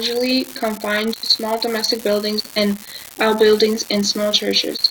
largely confined to small domestic buildings and outbuildings and small churches.